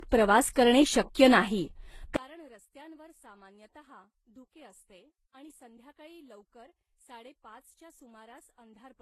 प्रवास करणे शक्य नाही, कारण रस्त्यांवर सामान्यतहा धुके असते आणि संध्याकाळी लवकर साडेपाचच्या सुमारास अंधार